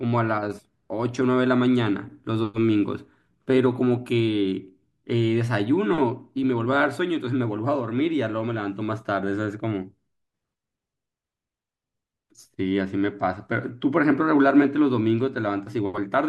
como a las 8 o 9 de la mañana, los dos domingos, pero como que eh, desayuno y me vuelvo a dar sueño, entonces me vuelvo a dormir y ya luego me levanto más tarde, ¿sabes? Como... Sí, así me pasa. Pero tú, por ejemplo, regularmente los domingos te levantas igual tarde